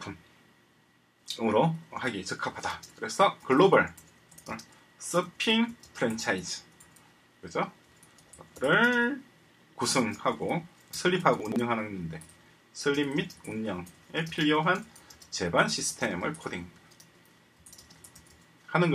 하기 적합하다. 그래서 글로벌 서핑 프랜차이즈 그죠? 를 구성하고 설립하고 운영하는데 설립 및 운영에 필요한 재반 시스템을 코딩 하는